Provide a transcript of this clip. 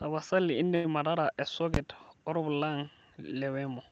tapasali indim atara esoket orpulag le wemo